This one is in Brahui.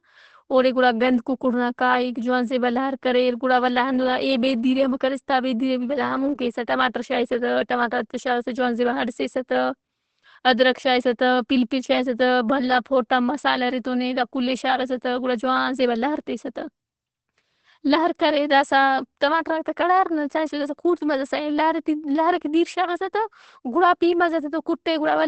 اوڑے گڑا گند ککڑ نا کائک۔ جوان زیبا لار کریرگڑا ولدا ہندن آ۔ اے بیدیر امہ کریس دا بیدیر ئے بھی ولدا ہمون کیسہ۔ ٹماٹرشائسہ تہ۔ ٹماٹرات ئے تہ شائسہ جوان زیبا ہڑسِسہ تا۔ ادرک شائسہ تا۔ پلپل شائسہ تا بھلا پوٹا مسالحہ ارے ای تو نے داکل ئے شاغسہ تہ گڑا جوان زیبا لہر تیسہ تہ۔ لہر کرے داسا ٹماٹراک تہ کڑھارنہ چائسُس داسا خوڑت مریرہ داسا ایہن لہر ئٹی لہر ئکے دِیر شاغسہ تہ گُڑا پیمازات ئے تہ کُٹے گُڑا ولدا